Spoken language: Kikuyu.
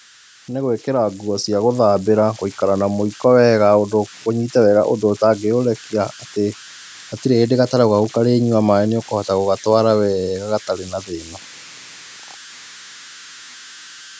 Nĩ gwĩkĩra nguo cia gũthambĩra, gũikara na mũiko wega, ũnyite wega ũndũ ũtangĩũrekia atĩ, hatirĩ hĩndĩ gatarũ gaku karĩnyua maaĩ nĩ ũkũhota gũgatwara wega gatarĩ na thĩna.